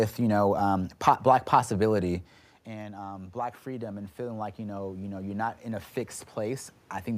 with, you know, um, po- black possibility and um, black freedom and feeling like, you know, you know, you're not in a fixed place, I think